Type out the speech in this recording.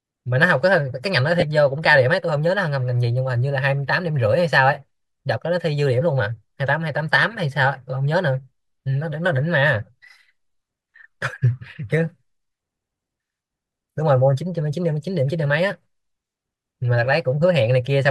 mà nó học cái cái ngành nó thi vô cũng cao điểm ấy tôi không nhớ nó học ngành gì nhưng mà hình như là 28 điểm rưỡi hay sao ấy đợt đó nó thi dư điểm luôn mà hai hai tám, hai tám tám hay sao ấy, tôi không nhớ nữa Ừ, nó đỉnh nó đỉnh mà chứ đúng rồi môn 9, 9 điểm 9 điểm 9 điểm mấy á mà đợt đấy cũng hứa hẹn này kia